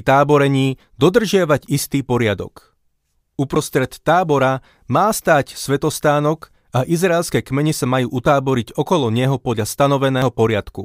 táborení dodržiavať istý poriadok. Uprostred tábora má stáť svetostánok a izraelské kmene sa majú utáboriť okolo neho podľa stanoveného poriadku.